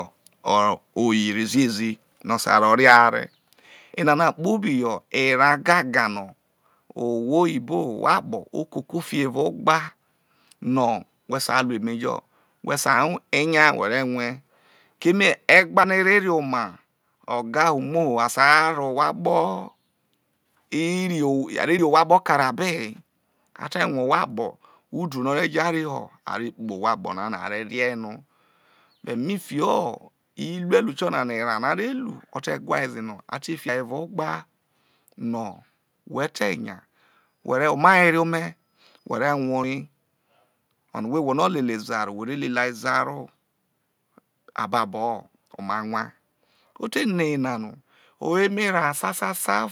o̠ re o̠ o yeri zi ezi no̠ o̠ sai ro̠ re o̠re enana kpobi yo̠ erao gaga no̠ ohwo oyibo ohwo okpo̠ okufiho̠ evao ogba no̠ whe sairu eejo whe sai nya whe̠ re rue keme egba no e reri oma o̠ gawo umuo hoa sai ro̠ ohwo akpo̠ iri are̠ rri ohwo akpo̠ kare abe he a le rue̠ ohwo akpo̠ udu no̠ o̠ rejaron ho̠ are kpe ohwo akpo̠ nano a re̠ rie no but fiki irueru tionano̠ erao na areru o̠ te̠ wha eze no̠ ate̠ fiai ho̠ evao ogba no̠ whe̠te̠ nya where rie oma were ome̠ whe̠ re̠ rue̠ eni o̠no̠ whe gwolo lelezaro whe re klei zaro ababo oma onwa o teno eyena no o wo emerao sa sa